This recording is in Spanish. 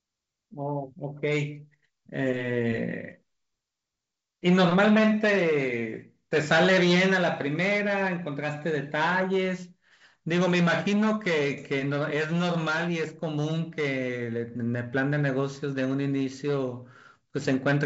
Oh, ok. Eh, Y normalmente te sale bien a la primera, encontraste detalles. Digo, me imagino que, que no- es normal y es común que le- en el plan de negocios de un inicio pues encuentras